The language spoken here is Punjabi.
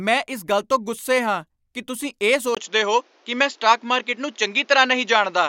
ਮੈਂ ਇਸ ਗੱਲ ਤੋਂ ਗੁੱਸੇ ਹਾਂ ਕਿ ਤੁਸੀਂ ਇਹ ਸੋਚਦੇ ਹੋ ਕਿ ਮੈਂ ਸਟਾਕ ਮਾਰਕੀਟ ਨੂੰ ਚੰਗੀ ਤਰ੍ਹਾਂ ਨਹੀਂ ਜਾਣਦਾ।